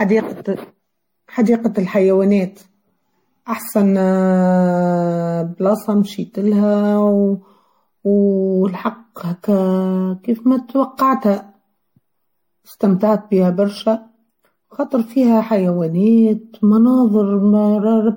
حديقة الحيوانات أحسن بلاصة مشلت لها والحق هاكا كيف ما توقعتها استمتعت بها برشا حتى فيها حيوانات مناظر ما ربي